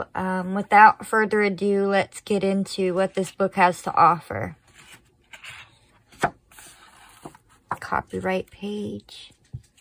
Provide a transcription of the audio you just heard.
um, without further ado, let's get into what this book has to offer. Copyright page.